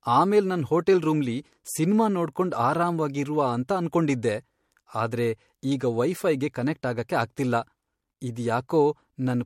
ಆಮೇಲ್ ನನ್ ಹೋಟೆಲ್ ರೂಮ್ಲಿ ಸಿನ್ಮಾ ನೋಡ್ಕೊಂಡ್ ಅರಾಮ್ವಾಗಿ ಇರುವ ಅಂತ ಅನ್ಕೊಂಡಿದ್ದೆ, ಆದ್ರೆ ಈಗ ವೈಫೈಗೆ ಕನೆಕ್ಟ್ ಆಗಕೆ ಆಗ್ತಿಲ್ಲ, ಇದ್ ಯಾಕೋ ನನ್